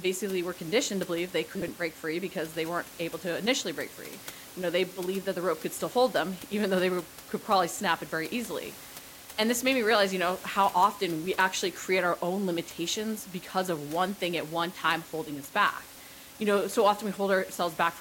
basically were conditioned to believe they couldn't break free because they weren't able to initially break free. You know, they believed that the rope could still hold them, even though they were, could probably snap it very easily. And this made me realize, you know, how often we actually create our own limitations because of one thing at one time holding us back you know, so often we hold ourselves back